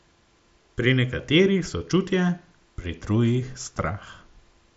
Pri nekaterih sočutje, pri drugih strah.